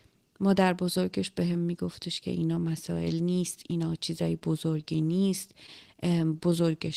مادر بزرگش به هم میگفتش که اینا مسائل نیست اینا چیزای بزرگی نیست بزرگش